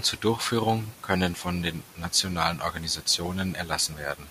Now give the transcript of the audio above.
zur Durchführung können von den nationalen Organisationen erlassen werden.